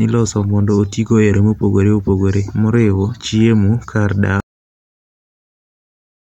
iloso mondo otigo e yore mopogore opogore, moriwo chiemo, kar dak,